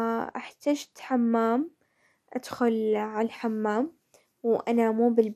احتجت حمام، ادخل عالحمام، وانا مو